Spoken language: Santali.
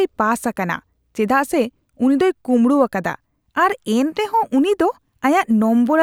ᱨᱮᱭ ᱯᱟᱥ ᱟᱠᱟᱱᱟ ᱪᱮᱫᱟᱜ ᱥᱮ ᱩᱱᱤ ᱫᱚᱭ ᱠᱩᱢᱲᱩ ᱟᱠᱟᱫᱟ ᱟᱨ ᱮᱱ ᱨᱮᱦᱚᱸ ᱩᱱᱤ ᱫᱚ ᱟᱭᱟᱜ ᱱᱚᱢᱵᱚᱨ